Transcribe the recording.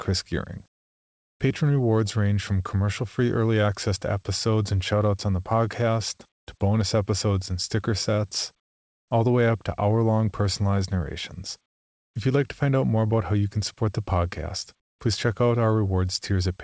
Chris Gearing. Patron rewards range from commercial free early access to episodes and shoutouts on the podcast, to bonus episodes and sticker sets, all the way up to hour long personalized narrations. If you'd like to find out more about how you can support the podcast, please check out our rewards tiers at